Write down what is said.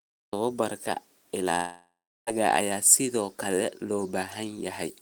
Tababarka ilaalinta dalagga ayaa sidoo kale loo baahan yahay.